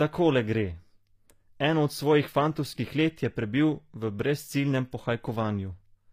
Takole gre: "Eno od svojih fantovskih let je prebil v brezciljnem pohajkovanju.